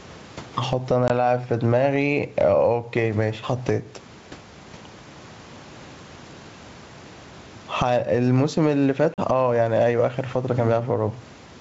احط انا لاعب في دماغي آه، اوكي ماشي حطيت ح... الموسم اللي فات اه يعني ايوه اخر فترة كان بيلعب في اوروبا